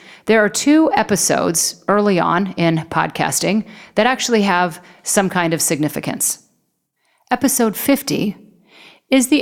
there are two episodes early on in podcasting that actually have some kind of significance. Episode 50 is the